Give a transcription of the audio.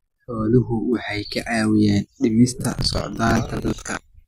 Xooluhu waxay caawiyaan dhimista socdaalka dadka.